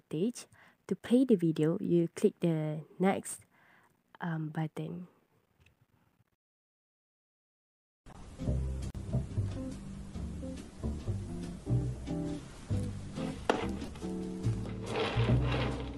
footage. To play the video, you click the next um, button.